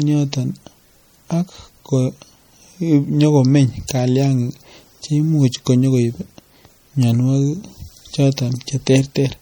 yoton ak konyikomeny kaliang'ik cheimuch konyi koib miyonwokik choton cheterter